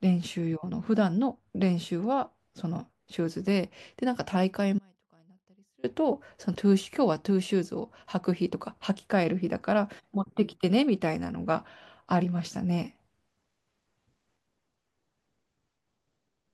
練習用の、普段の練習はそのシューズで、で、なんか大会前ると、そのトゥーシュ、今日はトゥーシューズを履く日とか、履き替える日だから持ってきてね、みたいなのがありましたね。